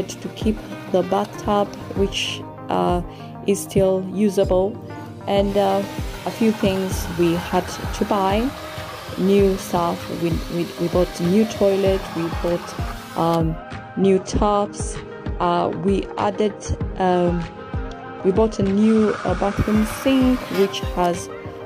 to keep the bathtub which uh, is still usable and uh, a few things we had to buy new stuff we, we, we bought new toilet we bought um, new tops. Uh, we added, um, we bought a new uh, bathroom sink which has